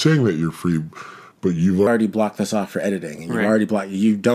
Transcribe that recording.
saying that you're free, but you've already blocked this off for editing, and you've right. already blocked. You don't